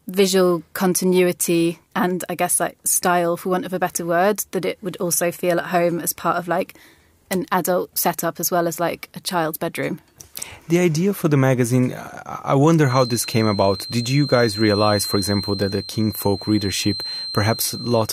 visual continuity and I guess like style, for want of a better word, that it would also feel at home as part of like an adult setup as well as like a child's bedroom. The idea for the magazine, I wonder how this came about. Did you guys realize, for example, that the Kinfolk readership, perhaps a lot